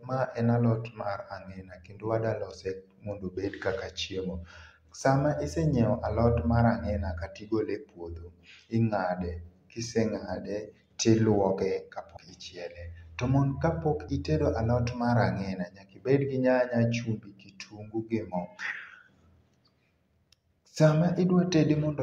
ma en alot mar ang'ina kendo ada lose mondo obe kaka chiemo. Sama isenyiewo alot mar ang'ina kata igol epuodho ing'ade , kiseng'ade tiluoke kapok ichiele. To mo Kapok itedo alot mar ang'ina nyaki bed gi nyanya, chumvi, kitungu gi moo. Sama idwa tede mondo